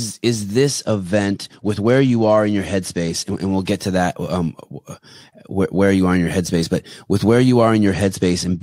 is this event with where you are in your headspace, and, and we'll get to that um, where, where you are in your headspace, but with where you are in your headspace and